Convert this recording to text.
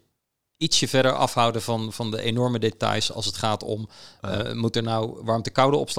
ietsje verder afhouden van, van de enorme details als het gaat om... Eh, moet er nou warmte-koude opslag